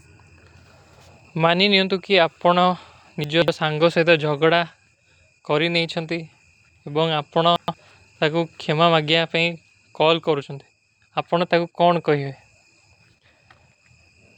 ମାନୀ ନିଯଂତୁ କି ଆପନୋ ନିଜ୍ଜୋ ସାଂଗୋ ସେଥା ଜଗଡା କରୀ ନହୀଂ ଚଂତୀ, ଏବଂଗ ଆପନୋ ତାକୋ ଖେମା ମାଗ୍ଯା ପେଂ କଲ କରୂ ଚଂତୀ। ଆପନୋ ତାକୋ କୌନ କହିଏ।